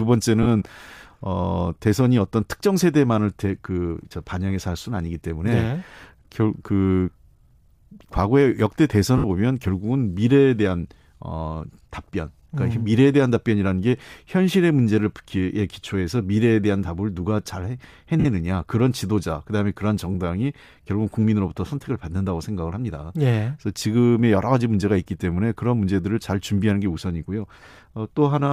번째는 어 대선이 어떤 특정 세대만을 그저 반영해서 할 수는 아니기 때문에 네. 결, 그 과거의 역대 대선을 보면 결국은 미래에 대한 어 답변 그러니까 음. 미래에 대한 답변이라는 게 현실의 문제를 기, 초해서 미래에 대한 답을 누가 잘 해내느냐 그런 지도자 그다음에 그런 정당이 결국 은 국민으로부터 선택을 받는다고 생각을 합니다. 예. 그래서 지금의 여러 가지 문제가 있기 때문에 그런 문제들을 잘 준비하는 게 우선이고요. 어, 또 하나